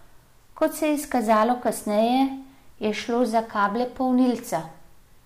Kot se je izkazalo kasneje, je šlo za kable polnilca.